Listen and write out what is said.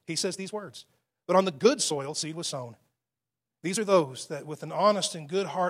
he says these words But on the good soil, seed was sown. These are those that, with an honest and good heart,